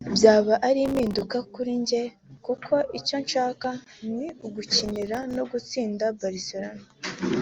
byaba ari impinduka kuri njye kuko icyo nshaka ni ugukinira no gutsindira Barcelona